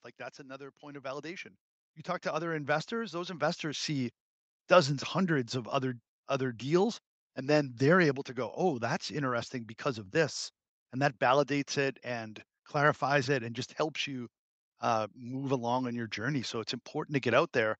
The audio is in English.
like that's another point of validation. You talk to other investors, those investors see dozens, hundreds of other other deals. And then they're able to go, oh, that's interesting because of this. And that validates it and clarifies it and just helps you uh, move along on your journey. So it's important to get out there.